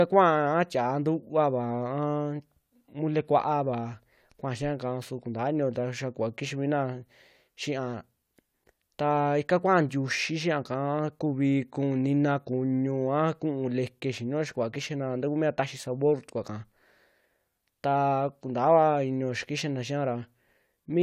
kua'a nta tia'a ntuvavaa aa mole kua'ava kuaa xiaka suu kuntaainio tayaa kuva kixaa mina xiiya, ta ika kuaa ntiuxi xiaaka a kuvii ku'u nina kuñu aa ku'u leke xinio xaa kuva kixaana ntaa kuu miya taxii sabor tukuaka, taa kuntaa inio xaa kixaana xia ra mi